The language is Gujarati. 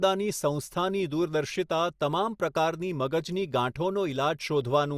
સંસ્થાની દૂરદર્શિતા તમામ પ્રકારની મગજની ગાંઠોનો ઈલાજ શોધવાનું